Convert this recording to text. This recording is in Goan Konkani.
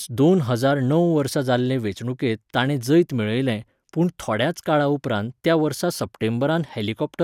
दोन हजार णव वर्सा जाल्ले वेंचणुकेंत ताणें जैत मेळयलें, पूण थोड्याच काळा उपरांत त्या वर्सा सप्टेंबरांत हेलिकॉप्टर